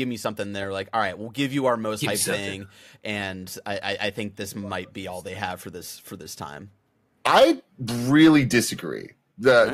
"Give me something." They're like, "All right, we'll give you our most hype thing," and I, I think this might be all they have for this for this time. I really disagree. The okay.